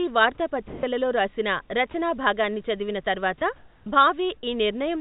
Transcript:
వార్తాపత్రికలో రాసిన రచనా భాగాన్ని చదివిన తర్వాత భావే ఈ నిర్ణయం